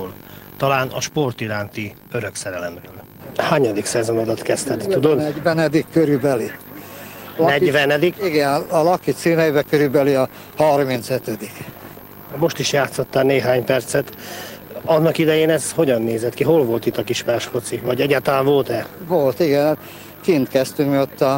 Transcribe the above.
talán a sport iránti örök szerelemről. Hányadik szezonodat kezdted, tudod? 40. körülbeli. Laki, 40. Igen, a Laki színeiben körülbeli a 35. Most is játszottál néhány percet. Annak idején ez hogyan nézett ki? Hol volt itt a kispás foci? Vagy egyáltalán volt-e? Volt, igen. Kint kezdtünk mi ott a